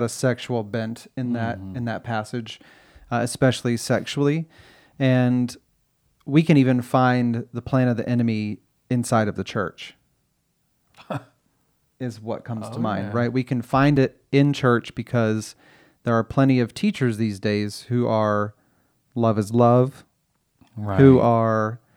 a sexual bent in that mm-hmm. in that passage uh, especially sexually and we can even find the plan of the enemy inside of the church is what comes oh, to mind yeah. right we can find it in church because there are plenty of teachers these days who are love is love right. who are